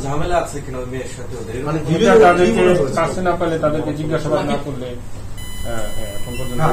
ঝামেলা আছে কিনা মেয়ের সাথে ওদের মানে কাছে না তাদেরকে জিজ্ঞাসাবাদ না করলে হ্যাঁ,